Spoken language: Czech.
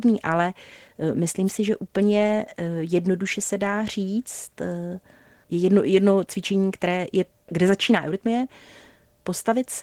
ale eh, myslím si, že úplně eh, jednoduše se dá říct, je jedno, jedno cvičení, které je, kde začíná eurytmie, postavit